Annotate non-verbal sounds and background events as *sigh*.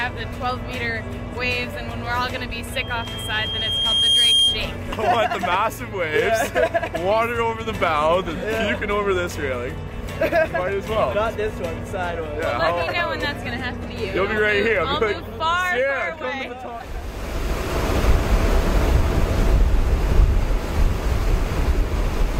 have the 12 meter waves, and when we're all going to be sick off the side, then it's called the Drake Shake. *laughs* what, the massive waves? Yeah. Water over the bow, the yeah. puking over this railing. Might as well. Not this one, the side one. Yeah, well, let I'll, me know when that's going to happen to you. You'll I'll be right move, here. I'll, I'll be like, far, yeah, far away.